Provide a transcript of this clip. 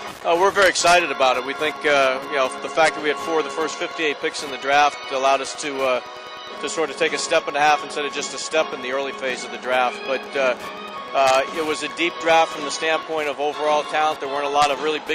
Uh, we're very excited about it. We think uh, you know the fact that we had four of the first 58 picks in the draft allowed us to uh, to sort of take a step and a half instead of just a step in the early phase of the draft. But uh, uh, it was a deep draft from the standpoint of overall talent. There weren't a lot of really